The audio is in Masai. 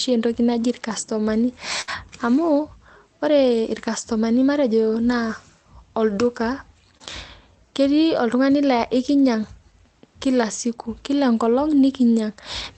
oshi enroki naji irkastomani ketii oltungani la ekinyang kila enkolong